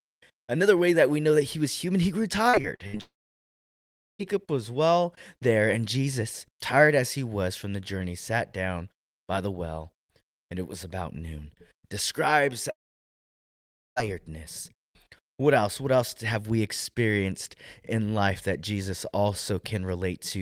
another way that we know that he was human, he grew tired. In Jacob was well there, and Jesus, tired as he was from the journey, sat down by the well, and it was about noon. Describes tiredness. What else? What else have we experienced in life that Jesus also can relate to?